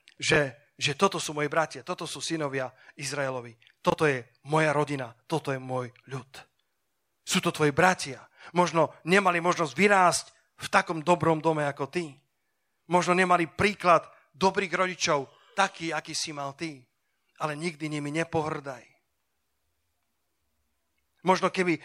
že, že toto sú moji bratia, toto sú synovia Izraelovi, toto je moja rodina, toto je môj ľud. Sú to tvoji bratia. Možno nemali možnosť vyrásť v takom dobrom dome ako ty. Možno nemali príklad dobrých rodičov, taký, aký si mal ty. Ale nikdy nimi nepohrdaj. Možno, keby,